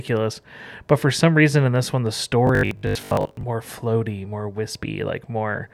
meticulous but for some reason in this one the story just felt more floaty more wispy like more